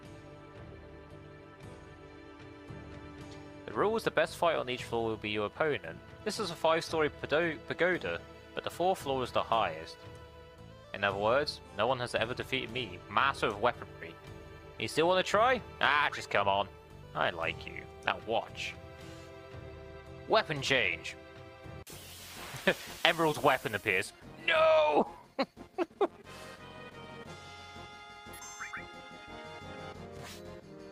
The rule is the best fight on each floor will be your opponent. This is a five-story pagoda, but the fourth floor is the highest. In other words, no one has ever defeated me, master of weaponry. You still want to try? Ah, just come on. I like you. Now watch. Weapon change. Emerald's weapon appears. No!